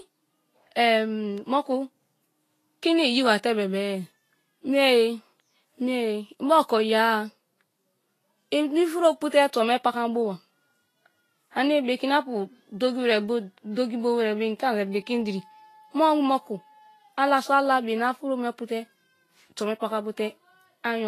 moku kini iyi ba te be-be mie mie in bari oko ye- a ini ifuro pu te be- be mie mie in bari oko ye a ini ifuro pu te tubo me pakam bo ba anie bekina pu dogi bo wrer be in kan bekin diri moku a so alabia in a in a furo me pute tubo me pakam bote a inyo